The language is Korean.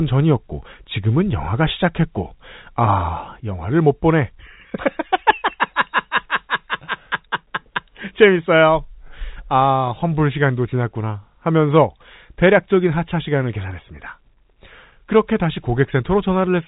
전이었고, 지금은 영화가 시작했고, 아, 영화를 못 보네. 재밌어요. 아, 환불 시간도 지났구나 하면서 대략적인 하차 시간을 계산했습니다. 그렇게 다시 고객센터로 전화를